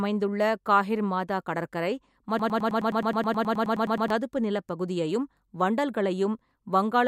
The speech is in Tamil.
அமைந்துள்ள காஹிர்மாதா கடற்கரை சதுப்பு நிலப் பகுதியையும் வண்டல்களையும் வங்காள